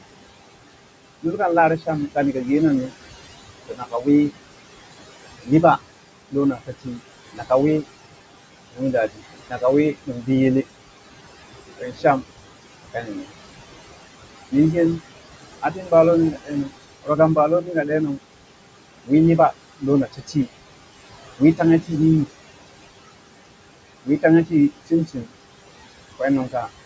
lul kan laare sham ka nika ge nan nu to naka wii liɓa loo na tatii, naka wii nuŋ dadit naka wii nun biyele kwee sham kanii nem ni ghem atin ba loo mii ka ɗee nung wan ba lomin ka ɗe nung, wi liɓa lona tatii wii tangha tii ninu wi tanghe tii shimshim kwee nuŋ kaa.